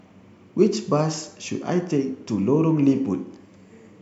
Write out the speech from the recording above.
which bus should I take to Lorong Liput